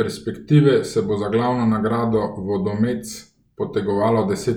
Perspektive se bo za glavno nagrado vodomec potegovalo deset